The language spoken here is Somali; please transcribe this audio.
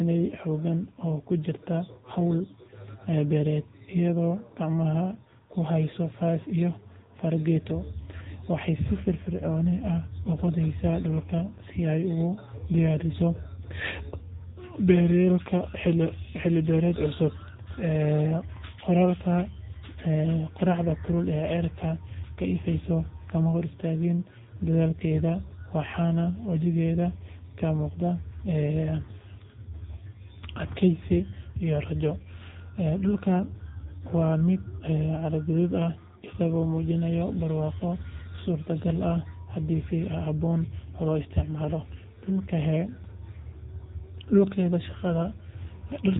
xooggan oo ku jirta hawl beereed, iyadoo gacmaheeda ku haysta faas iyo fargeeto. Waxay si firfircoon u qodayaan dhulka si ay ugu diyaariso beeraleyda xilli beereed cusub. Qorraxda kulul ee cirka ka ifaysa kama hor istaagin dadaalkeeda, waxaana wejigeeda ka muuqda adkaysi iyo rajo. Dhulku waa mid carro-madaw ah, isagoo muujinaya barwaaqo suurtagal ah haddii si habboon loo isticmaalo.